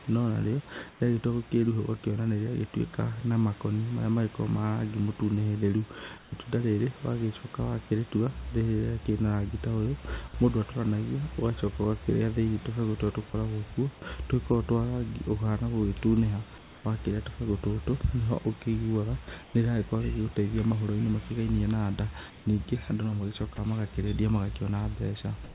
No narĩo rĩagĩtua gũkĩruha ũgakĩona nĩ rĩagĩtuĩka rĩa kana nĩ rĩagĩtuĩka na makoni marĩa magĩkoragwo ma rangi mũtune rĩrĩru. Itunda rĩrĩ wagĩcoka wakĩrĩtua rĩrĩa rĩkĩrĩ na rangi ta ũyũ, mũndũ agĩatũranagia ũgacoka ũgakĩrĩa thĩinĩ tũbegũ tũrĩa tũkoragwo kuo, tũgĩkoragwo twa rangi ũihana gũgĩtunĩha. Wakĩrĩa tũbegũ tũtũ nĩho ũkĩiguaga nĩ rĩrakorwo rĩgĩgũteithia mohoro-inĩ makĩgainie na nda. Ningĩ andũ no magĩcokaga magakĩrĩendia magakĩona mbeca.